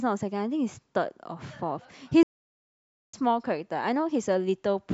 a not second I think he's third or forth he's small character I know he's a little